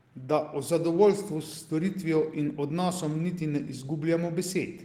Da o zadovoljstvu s storitvijo in odnosom niti ne izgubljamo besed.